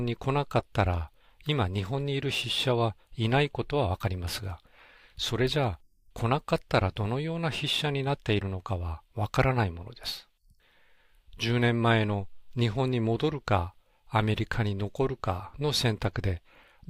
に来なかったら、今日本にいる筆者はいないことはわかりますが、それじゃあ来なかったらどのような筆者になっているのかはわからないものです。10年前の日本に戻るかアメリカに残るかの選択で、